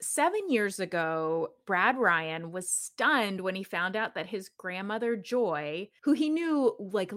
seven years ago, Brad Ryan was stunned when he found out that his grandmother, Joy, who he knew like